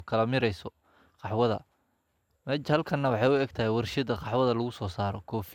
kala mirayso qaxwada. Meja halkan nab xeebo aqta ah warshida qaxwada lagu soo saaro Coffee